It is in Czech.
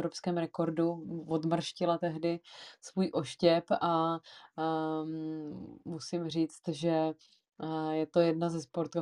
evropském rekordu mm, odmrštila tehdy svůj oštěp a um, musím říct, že eh, je to jedna ze sportovkyní,